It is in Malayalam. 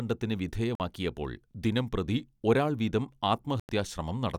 മാനദണ്ഢത്തിന് വിധേയമാക്കിയപ്പോൾ ദിനംപ്രതി ഒരാൾവീതം ആത്മഹത്യാ ശ്രമം നടത്തി